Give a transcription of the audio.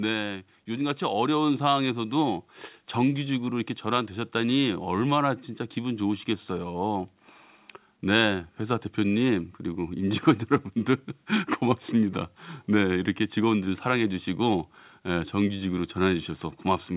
네. 요즘같이 어려운 상황에서도 정규직으로 이렇게 전환되셨다니 얼마나 진짜 기분 좋으시겠어요. 네. 회사 대표님, 그리고 임직원 여러분들 고맙습니다. 네. 이렇게 직원들 사랑해 주시고 예, 정규직으로 전환해 주셔서 고맙습니다.